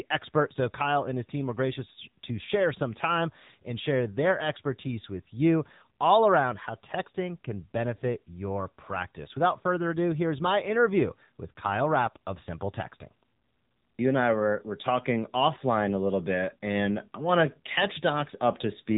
expert. So, Kyle and his team were gracious to share some time and share their expertise with you all around how texting can benefit your practice. Without further ado, here's my interview with Kyle Rapp of Simple Texting you and I were, were talking offline a little bit, and I want to catch docs up to speed